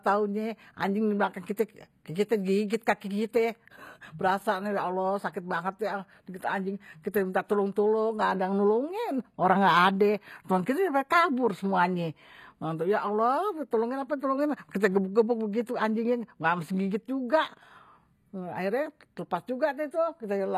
tau. Anjing di belakang kite, kite digigit kaki kite. Berasa, ya allah sakit banget ya digigit anjing. Kite minta tolong-tolong, gak ada yang nulungin. Orang gak ada. Temen-temen kite udeh pada kabur semuanye. Ya allah, tolongin apa, tolongin. Kite gebuk gebuk begitu anjingnye. Gak mesti gigit juga. Akhirnya terlepas juga tu. Kite